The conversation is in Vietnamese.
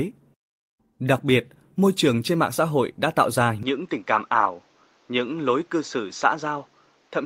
Đặc biệt, môi trường trên mạng xã hội đã tạo ra những tình cảm ảo, những lối cư xử xã giao, thậm chí